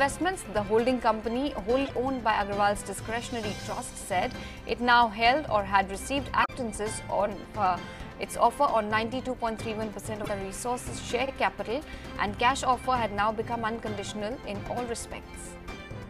Investments, the holding company wholly owned by Agarwal's discretionary trust, said it now held or had received acceptances on uh, its offer on 92.31% Resources share capital and cash offer had now become unconditional in all respects.